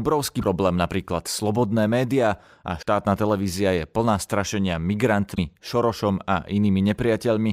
obrovský problém napríklad slobodné médiá a štátna televízia je plná strašenia migrantmi, Šorošom a inými nepriateľmi.